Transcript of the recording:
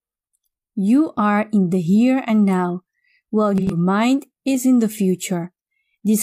You are in the here and now, while your mind is in the future. This